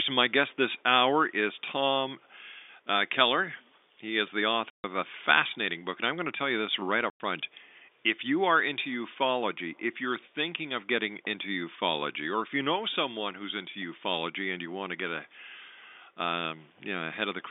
my guest this hour is Tom uh, Keller. He is the author of a fascinating book, and I'm going to tell you this right up front if you are into ufology, if you're thinking of getting into ufology, or if you know someone who's into ufology and you want to get a um, you know, ahead of the